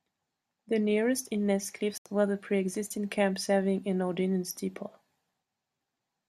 The nearest in Nesscliffe was a pre-existing camp serving an ordnance depot.